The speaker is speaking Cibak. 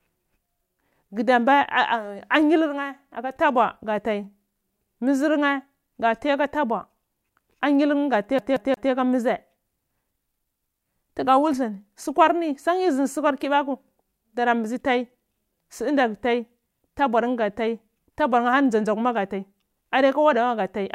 gghhudambhe anyil mmheh aka tabwa ga tair mhizer mheh ga tryaka tabu any. Lnheh ga ti aka mizdeh tuga wul suni sukar ni shan yi jindi duuar kibaku dara mbizi tai su inda gu tar tabwar nheh gu tai tabur nheh ahani hywate ngwate mu gatai adiyaka auda wau ga tai